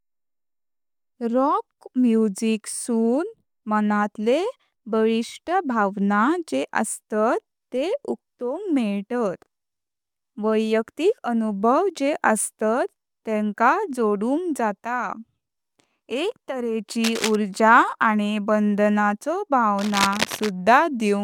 Rock music सुन मं वटले बलिष्ट भावना जे आस्तात तेह उक्तोंक मेळतात। व्यक्तिगत अनुभव जे आस्तात तेंका जोडुंक जात, एक तरेची ऊर्जा आनी बंदाचो भावना सुध्दा दिवक